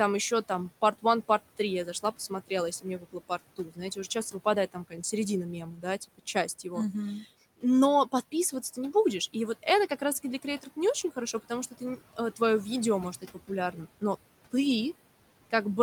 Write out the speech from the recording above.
там еще там part 1, part 3 я зашла, посмотрела, если мне выпало part 2. Знаете, уже часто выпадает там какая-нибудь середина мема, да, типа часть его. Uh-huh. Но подписываться ты не будешь. И вот это как раз-таки для креаторов не очень хорошо, потому что ты, э, твое видео может стать популярным, но ты как